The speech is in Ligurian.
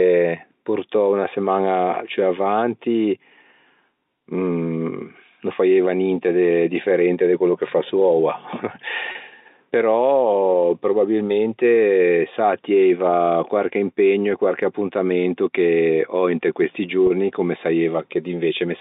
portou unna semaña ciù avanti mmm no faieiva ninte de differente de quello che fasso oua però probabilmente sätieiva quarche impegno e quarche appuntamento che ò inte questi giornio comme che invece me